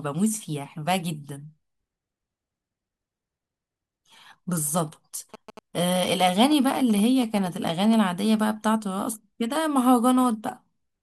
بموت فيها احبها جدا بالظبط آه الاغاني بقى اللي هي كانت الاغاني العاديه بقى بتاعته رقص كده مهرجانات بقى